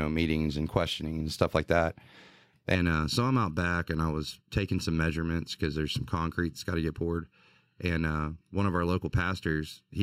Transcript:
know, meetings and questioning and stuff like that. And, uh, so I'm out back and I was taking some measurements cause there's some concrete that's got to get poured. And, uh, one of our local pastors, he